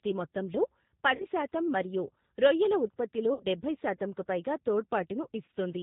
మొత్తంలో పది శాతం మరియు రొయ్యల ఉత్పత్తిలో డబ్బై శాతంకు పైగా తోడ్పాటుని ఇస్తుంది.